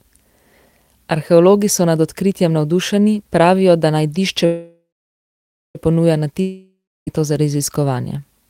Arheologi so nad odkritjem navdušeni, pravijo, da najdišče ponuja na predmetov za raziskovanje.